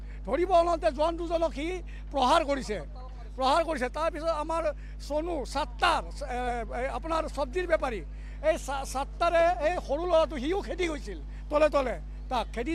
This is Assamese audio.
ধৰিব ওলাওঁতে জোৱান দুজনক সি প্ৰহাৰ কৰিছে প্ৰহাৰ কৰিছে তাৰপিছত আমাৰ চনু চাত্তাৰ আপোনাৰ চব্জিৰ বেপাৰী এই চাত্তাৰে এই সৰু ল'ৰাটো সিও খেদি গৈছিল তলে তলে তাক খেদি